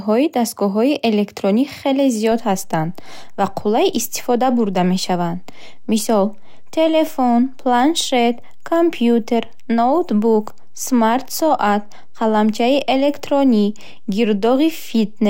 дастгоҳҳои электронӣ хеле зиёд ҳастанд ва қулай истифода бурда мешаванд. Мисол: телефон, планшет, компютер, ноутбук, смарт соат, қаламчаи электронӣ, гирдоғи фитнес,